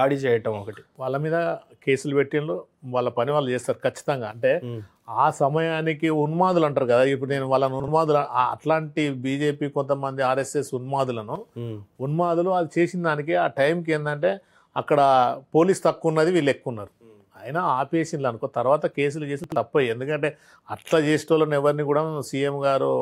దాడి చేయటం ఒకటి వాళ్ళ మీద కేసులు పెట్టిండ్రు వాళ్ళ పని వాళ్ళు చేస్తారు ఖచ్చితంగా అంటే ఆ సమయానికి ఉన్మాదులు అంటారు కదా ఇప్పుడు నేను వాళ్ళని ఉన్మాదులు అట్లాంటి బీజేపీ కొంతమంది ఆర్ఎస్ఎస్ ఉన్మాదులను ఉన్మాదులు అది చేసిన దానికి ఆ టైంకి ఏంటంటే అక్కడ పోలీస్ తక్కువ ఉన్నది వీళ్ళు ఎక్కువ ఉన్నారు అయినా ఆపేసింది అనుకో తర్వాత కేసులు కేసులు తప్పయి ఎందుకంటే అట్లా చేసేటోళ్ళని ఎవరిని కూడా సీఎం గారు